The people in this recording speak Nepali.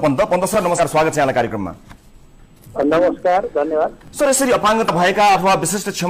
पन्त पन्त सर नमस्कार स्वागत छ यहाँलाई कार्यक्रममा नमस्कार धन्यवाद सर यसरी अपाङ्गता भएका अथवा विशिष्ट क्षमता